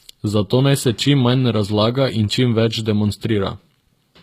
Zato naj se čim manj razlaga in čim več demonstrira.